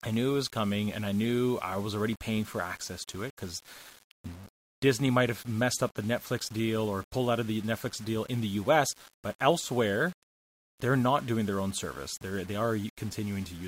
I knew it was coming, and I knew I was already paying for access to it because Disney might have messed up the Netflix deal or pulled out of the Netflix deal in the U.S., but elsewhere they're not doing their own service. They they are continuing to use